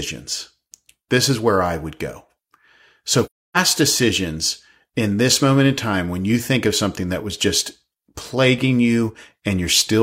decisions. This is where I would go. So past decisions in this moment in time, when you think of something that was just plaguing you and you're still